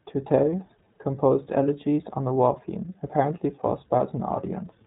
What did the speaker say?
Tyrtaeus composed elegies on a war theme, apparently for a Spartan audience.